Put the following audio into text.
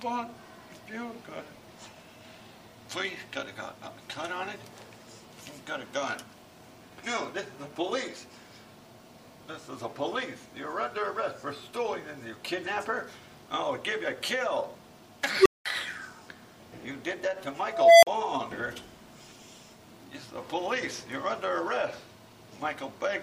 But it's still got a police got a cut on it. He has got a gun. No, this is the police. This is the police. You're under arrest for stealing and you kidnapper. I'll give you a kill. you did that to or It's the police. You're under arrest. Michael Bagley,